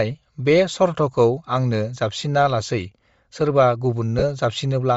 बे सर्थखौ आंनो जाबसिना लासै सोरबा गुबुन्नो जाबसिनोब्ला